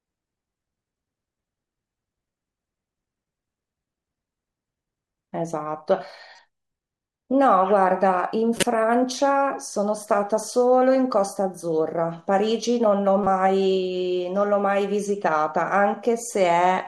Esatto. No, guarda, in Francia sono stata solo in Costa Azzurra. Parigi non l'ho mai, non l'ho mai visitata, anche se è